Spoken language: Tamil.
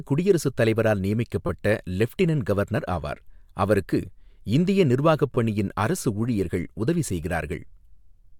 குடியரசுத் தலைவரால் நியமிக்கப்பட்ட லெஃப்டினன்ட் கவர்னர் ஆவார், அவருக்கு இந்திய நிர்வாகப் பணியின் அரசு ஊழியர்கள் உதவி செய்கிறார்கள்.